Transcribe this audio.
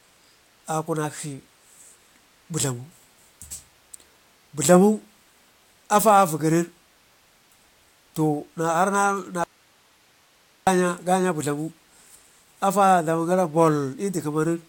akunakshi budlemu, budlamu affa augənen to har na ganya budlamu affa a dlamangara bol i'dikəman